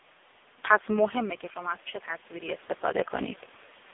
پس مهمه که شما از چه تصویری استفاده کنید.